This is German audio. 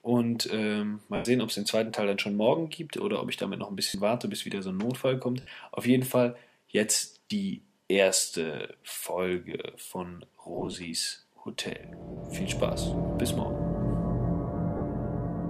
Und ähm, mal sehen, ob es den zweiten Teil dann schon morgen gibt oder ob ich damit noch ein bisschen warte, bis wieder so ein Notfall kommt. Auf jeden Fall jetzt die erste Folge von Rosis Hotel. Viel Spaß. Bis morgen.